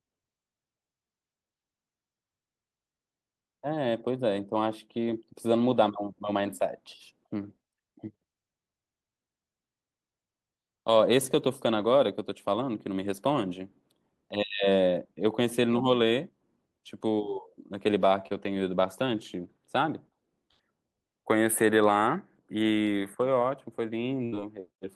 É, pois é. Então acho que tô precisando mudar meu, meu mindset. Hum. Ó, esse que eu tô ficando agora, que eu tô te falando, que não me responde, é, eu conheci ele no rolê, tipo, naquele bar que eu tenho ido bastante, sabe? Conheci ele lá e foi ótimo, foi lindo, ele